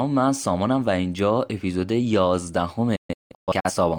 من سامانم و اینجا اپیزود 11 همه پادکست سابان